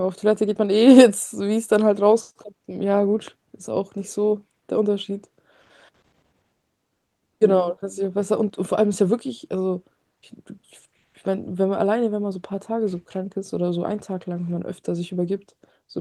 auf Toilette geht man eh jetzt, so wie es dann halt rauskommt. Ja, gut, ist auch nicht so der Unterschied. Genau, das kannst dich auch besser. Und, und vor allem ist ja wirklich, also, ich, ich, ich meine, wenn man alleine, wenn man so ein paar Tage so krank ist oder so einen Tag lang, wenn man öfter sich übergibt, so